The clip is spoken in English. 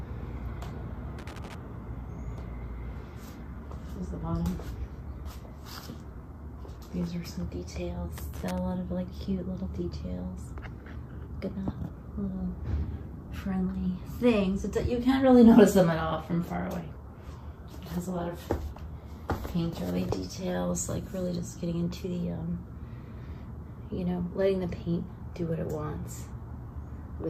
This is the bottom. These are some details. It's got a lot of like cute little details. Look at that little friendly things. It's, you can't really notice them at all from far away. It has a lot of taking away details, like really just getting into the, um, you know, letting the paint do what it wants with